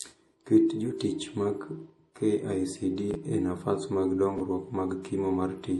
Ket jotich mag KICD e nafas mag dongruok mag kimo mar tich